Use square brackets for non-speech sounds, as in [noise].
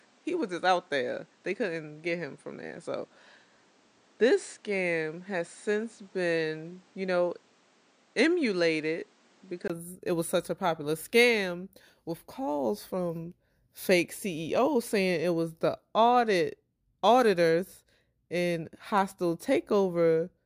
[laughs] he was just out there. They couldn't get him from there. So this scam has since been, you know, emulated because it was such a popular scam with calls from fake CEOs saying it was the audit auditors in hostile takeover